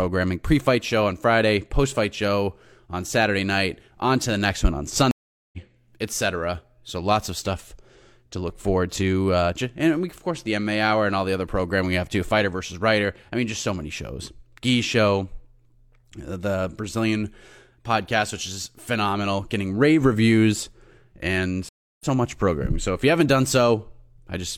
programming pre fight show on Friday, post fight show on Saturday night, on to the next one on Sunday, etc. So, lots of stuff to look forward to. Uh, just, and we, of course, the MMA Hour and all the other programming we have too. Fighter versus Writer. I mean, just so many shows. Gee Show, the Brazilian podcast, which is phenomenal, getting rave reviews, and so much programming. So if you haven't done so, I just